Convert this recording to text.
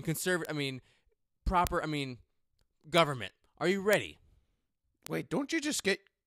conservative. I mean, proper. I mean, government. Are you ready? Wait, don't you just get